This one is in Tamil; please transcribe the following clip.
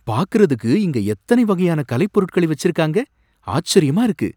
பாக்குறதுக்கு இங்க எத்தனை வகையான கலைப்பொருட்களை வெச்சிருக்காங்க! ஆச்சரியமா இருக்கு.